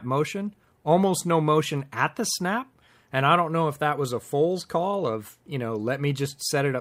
motion, almost no motion at the snap. And I don't know if that was a Foles call of, you know, let me just set it up